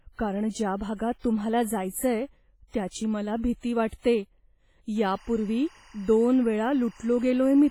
कारण ज्या भागात तुम्हाला जायचंय त्याची मला भीती वाटते. यापूर्वी दोन वेळा लुटलो गेलोय मी